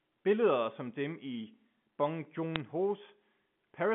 Billeder som dem i Bong Joon-ho's